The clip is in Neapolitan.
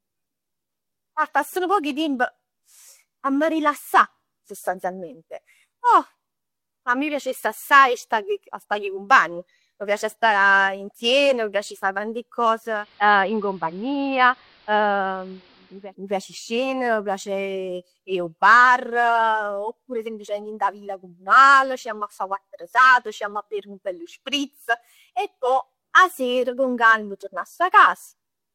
passass nu poc 'e tiemp 'a m' rilassà sostanzialmente. Pò a me piacess assaje a sta, a stà cu 'e cumpagn. M'piace a stà insieme, mi piace a fa tanti cos in compagnia, m' piace 'e scennere, m' piace 'e ji 'o bar. Oppure semplicemente dint 'a villa comunale, c'jamm a fà quatt risate, c'jamm a ber nu bellu Spritz e pò 'a sera cu calma turnass 'a cas.